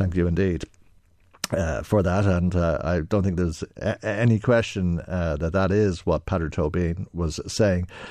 Thank you indeed. Uh, for that, and uh, I don't think there's a- any question uh, that that is what Peadar Tóibín was saying.